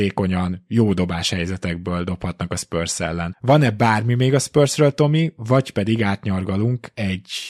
hatékonyan jó dobás helyzetekből dobhatnak a Spurs ellen. Van-e bármi még a Spursről, Tomi, vagy pedig átnyargalunk egy